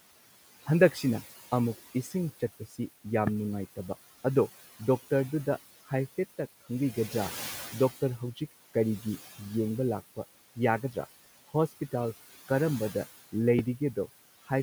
ꯍꯟꯗꯛꯁꯤꯅ ꯑꯃꯨꯛ ꯏꯁꯤꯡ ꯆꯠꯄꯁꯤ ꯌꯥꯝ ꯅꯨꯡꯉꯥꯏꯇꯕ ꯑꯗꯣ ꯗꯣꯛꯇꯔꯗꯨꯗ ꯍꯥꯏꯐꯦꯠꯇ ꯈꯪꯕꯤꯒꯗ꯭ꯔꯥ꯫ ꯗꯣꯛꯇꯔ ꯍꯧꯖꯤꯛ ꯀꯔꯤ ꯒꯤ ꯌꯦꯡꯕ ꯂꯥꯛꯄ ꯌꯥꯒꯗ꯭ꯔꯥ ꯍꯣꯁꯄꯤꯇꯥꯜ ꯀꯔꯝꯕꯗ ꯂꯩꯔꯤꯒꯦꯗꯣ